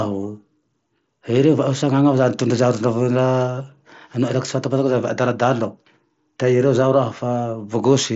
aho, ereo va ho sanana mitondra zaho handavona manao rehake tsy fantampantako adaladala ao, hita ereo zao raha fa bôgôsy,